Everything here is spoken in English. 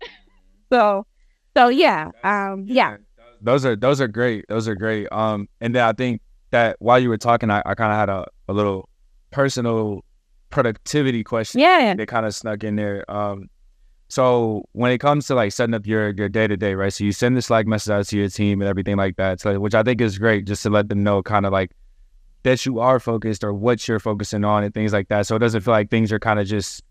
so so yeah um yeah those are those are great those are great um and then i think that while you were talking i, I kind of had a, a little personal productivity question yeah they kind of snuck in there um so when it comes to like setting up your your day to day, right? So you send the Slack message out to your team and everything like that, so, which I think is great, just to let them know kind of like that you are focused or what you're focusing on and things like that. So it doesn't feel like things are kind of just